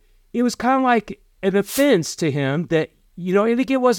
it was kind of like an offense to him that you know, and it wasn't